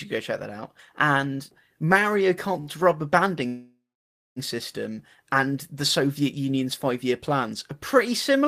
should go check that out. And Mario Kart's rubber banding system and the Soviet Union's five year plans are pretty similar.